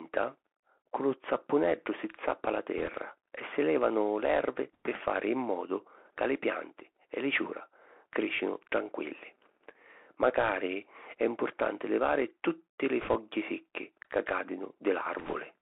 tinta, cu lu zappuneddu si zappa la terra e si lèvanu l'ervi pi fari in modu ca li pianti e li ciura crìscinu tranquilli. Macari è mpurtanti livari tutti li fogghi sicchi ca càdinu di l'àrvuli..